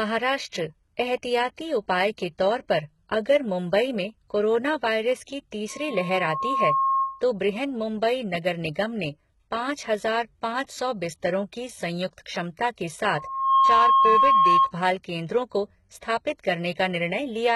महाराष्ट्रः एहतियाती उपाय के तौर पर, अगर मुंबई में कोरोनावायरस की तीसरी लहर आती है तो बृहन्मुंबई नगर निगम ने पाँच हजार पाँच सौ बिस्तरों की संयुक्त क्षमता के साथ चार कोविड देखभाल केन्द्रों को स्थापित करने का निर्णय लिया